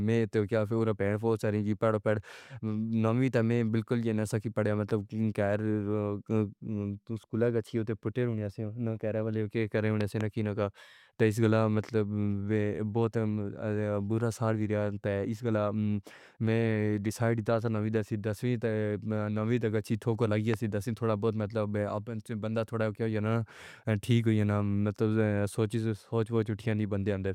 مہیت قافوں پر فورس سے پڑھ پڑھ نویں تے میں بالکل نہ سکی پڑھے مطلب گائروں تو سکول کا چھی ہوتی پٹیریا سے کہراوالیوں کے گھر ہونے والی سینکین کا تے اس گلا مطلب بے بوتھ بُرا سار بھی رہا ہے تے اس گلا میں ڈیسائیڈ تاسے نویں دسی دسویں تے نویں دسی ٹوکو لگی ہوئی تھی تھوڑا بہت مطلب اپنے بندہ تھوڑا کیا نا ٹھیک ہو گیا نا مطلب سوچی سوچ سوچ بوجھ اٹھیا نہیں بندے اندر